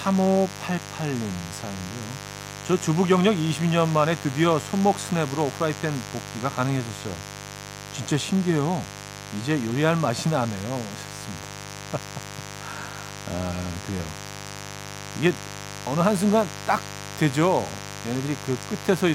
3588님 사연인데요. 저 주부 경력 20년 만에 드디어 손목 스냅으로 후라이팬 복귀가 가능해졌어요. 진짜 신기해요. 이제 요리할 맛이 나네요. 하셨습니다. 아, 그래요. 이게 어느 한순간 딱 되죠. 얘네들이 그 끝에서